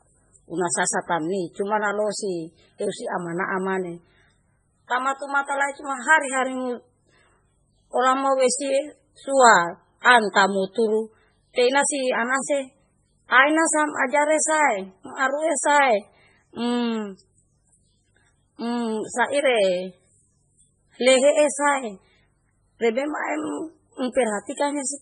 unasasa tamni cuma nalosi eosi amanaa amane. Tamatumata lae cuma hari-hari mu olama wehsie sua, anta muturu teinasi anahse ainasam ajaresae arue sae saire lehee sae. Rebe mae meperhatikan